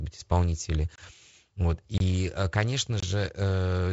быть, исполнители, вот. И, э, конечно же, э,